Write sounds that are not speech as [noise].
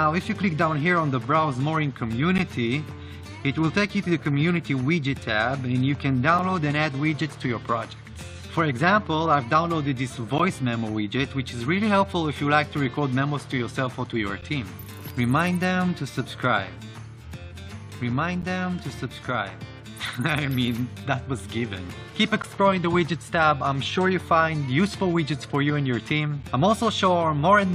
if you click down here on the browse more in community it will take you to the community widget tab and you can download and add widgets to your project for example, I've downloaded this voice memo widget, which is really helpful if you like to record memos to yourself or to your team. Remind them to subscribe. Remind them to subscribe. [laughs] I mean, that was given. Keep exploring the widgets tab, I'm sure you find useful widgets for you and your team. I'm also sure more and